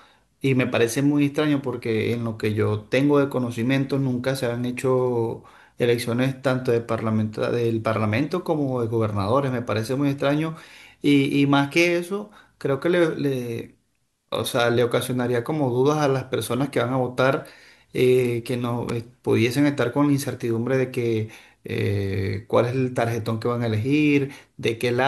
y me parece muy extraño porque en lo que yo tengo de conocimiento nunca se han hecho elecciones tanto de parlamenta- del Parlamento como de gobernadores, me parece muy extraño y, y más que eso, creo que le, le- o sea, le ocasionaría como dudas a las personas que van a votar, eh, que no eh, pudiesen estar con la incertidumbre de que eh, cuál es el tarjetón que van a elegir, de qué